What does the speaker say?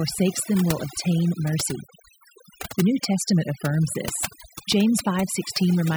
forsakes them will obtain mercy. The New Testament affirms this. James 5:16 reminds